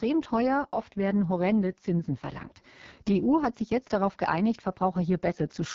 teuer, oft werden horrende Zinsen verlangt. Die EU hat sich jetzt darauf geeinigt, Verbraucher hier besser zu